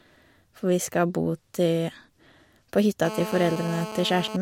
For vi skal bo ti på hytta til foreldrene til kjæresten